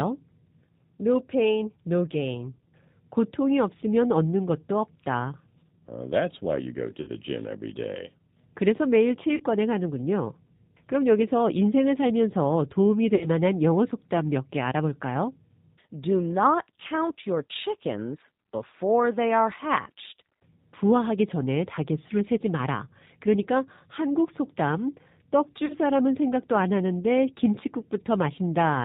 No pain, no gain. 고통이 없으면 얻는 것도 없다. Uh, that's why you go to the gym every day. 그래서 매일 체육관에 가는군요. 그럼 여기서 인생을 살면서 도움이 될 만한 영어 속담 몇 개 알아볼까요? Do not count your chickens before they are hatched. 부화하기 전에 닭의 수를 세지 마라. 그러니까 한국 속담 떡줄 사람은 생각도 안 하는데 김치국부터 마신다.